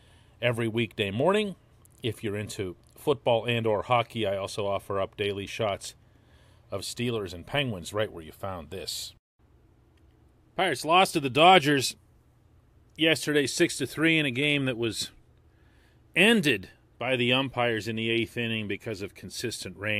every weekday morning if you're into football and or hockey, I also offer up daily shots of Steelers and Penguins right where you found this. Pirates lost to the Dodgers yesterday 6 to 3 in a game that was ended by the umpires in the 8th inning because of consistent rain.